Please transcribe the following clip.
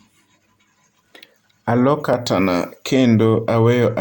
"""Alo katana kendo aweyo